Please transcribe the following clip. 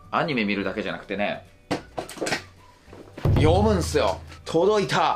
アニメ見るだけじゃなくてね、読むんすよ届いた